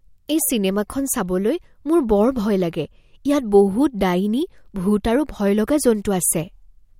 এই চিনেমাখন চাবলৈ মোৰ বৰ ভয় লাগে। ইয়াত বহুত ডাইনী, ভূত আৰু ভয়লগা জন্তু আছে।